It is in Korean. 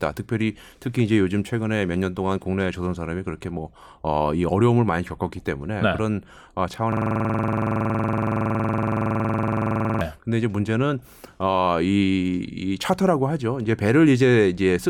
특별히 특히 이제 요즘 최근에 몇 년 동안 국내 조선 사람이 그렇게 뭐 어, 이 어려움을 많이 겪었기 때문에 네. 그런 어, 차원에서는 네. 근데 이제 문제는 어, 이, 이 차터라고 하죠. 이제 배를 이제 이제